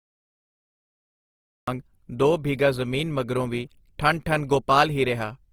ਵਾਂਗ ਦੋ ਬਿਘਾ ਜ਼ਮੀਨ ਮਗਰੋਂ ਵੀ ਠੰਨ-ਠੰਨ ਗੋਪਾਲ ਹੀ ਰਿਹਾ.